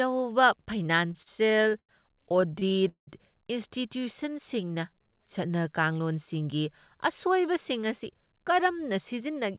ꯑꯆꯧꯕ financial audit ꯏꯟꯁꯇꯤꯇ꯭ꯌꯨꯁꯟꯁꯤꯡꯅ ꯆꯠꯅ ꯀꯥꯡꯂꯣꯟꯁꯤꯡꯒꯤ ꯑꯁꯣꯏꯕꯁꯤꯡ ꯑꯁꯤ ꯀꯔꯝꯅ ꯁꯤꯖꯤꯟꯅꯒꯦ